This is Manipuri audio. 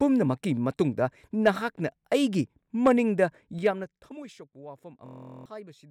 ꯄꯨꯝꯅꯃꯛꯀꯤ ꯃꯇꯨꯡꯗ ꯅꯍꯥꯛꯅ ꯑꯩꯒꯤ ꯃꯅꯤꯡꯗ ꯌꯥꯝꯅ ꯊꯝꯃꯣꯏ ꯁꯣꯛꯄ ꯋꯥꯐꯝ ꯍꯥꯏꯕꯁꯤꯗ